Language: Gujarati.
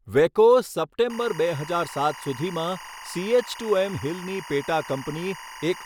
વેકો, સપ્ટેમ્બર બે હજાર સાત સુધીમાં સીએચટુએમ હિલની પેટાકંપની, એક